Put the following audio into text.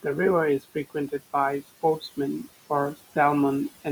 The river is frequented by sportsmen for salmon